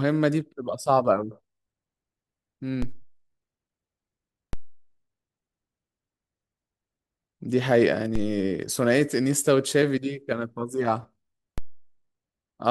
دي بتبقى صعبة أوي دي حقيقة يعني ثنائية انيستا وتشافي دي كانت فظيعة